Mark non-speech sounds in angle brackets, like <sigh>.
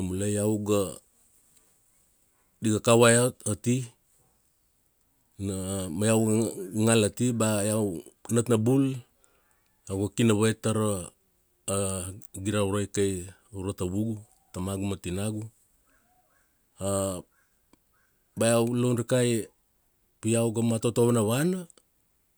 mualai, iau ga, di ga kava iau ati. Na, ma iau ga ngala ati, ba iau natnabul, iau ga ki navavai tara <hesitation> giraurai kai, ra urua tavugu, tamagu ma tinagu. <hesitation> Ba iau laun rikai pi iau ga matoto vanavana,